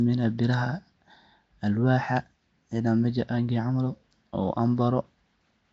sameynaye biirahaan, alwaxaa ina mejaa an geeyo camaal oo an baro